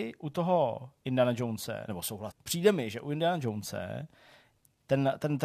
u toho Indiana Jonese, nebo souhlasit, přijde mi, že u Indiana Jonese ten, ten,